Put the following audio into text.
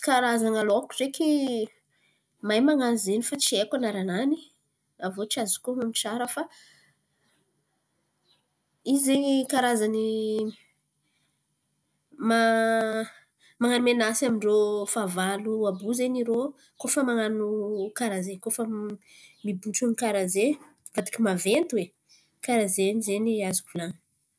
karazan̈a loko zen̈y mahay man̈ano zen̈y fa tsy haiko anara-nany. Aviô tsy azoko onon̈o tsara fa izy zen̈y karazan̈y ma- man̈ano menasy amindrô fahavalo àby io zen̈y irô koa fa man̈ano karà ze. Koa fa mibotron̈o karà ze mivadiky maventy oe karà zen̈y ze afaka hivolan̈ana.